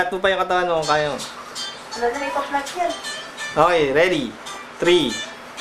flat mo pa yung katawan mo, kaya mo. Ano na, may pa-flat yan. Okay, ready? 3,